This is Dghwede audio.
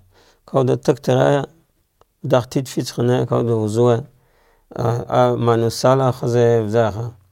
kauweɗ taktaraya ɗagh titengue firrse hane ah kawuɗe wuzuwe amne wu oh sallah haza vasarha